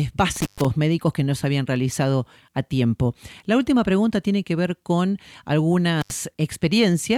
básicos médicos que no se habían realizado a tiempo. La última pregunta tiene que ver con algunas experiencias